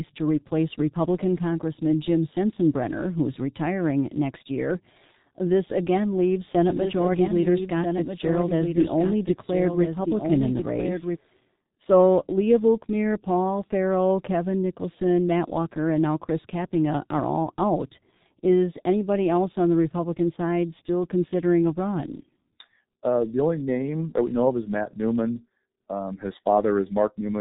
to replace Republican Congressman Jim Sensenbrenner, who is retiring next year. This again leaves Senate Majority Leader Scott Fitzgerald as the only declared Republican in the race. So, Leah Vukmir, Paul Farrow, Kevin Nicholson, Matt Walker, and now Chris Kapenga uh, are all out. Is anybody else on the Republican side still considering a run? Uh, the only name that we know of is Matt Neumann. Um, his father is Mark Neumann,